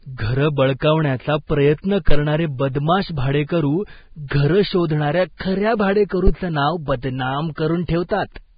घरं बळकावण्याचा प्रयत्न करणारे बदमाश भाडेकरू घरं शोधणाऱ्या खऱ्या भाडेकरूचं नाव बदनाम करून ठेवतात.